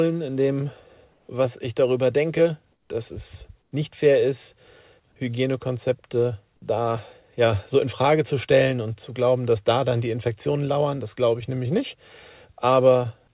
in dem, was ich darüber denke, dass es nicht fair ist, Hygienekonzepte da ja so in Frage zu stellen und zu glauben, dass da dann die Infektionen lauern. Das glaube ich nämlich nicht. Aber